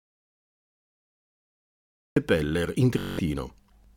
Peller in Trentino.